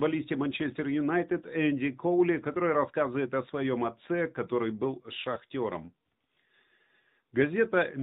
футболисте Манчестер Юнайтед Энди Коули, который рассказывает о своем отце, который был шахтером. Газета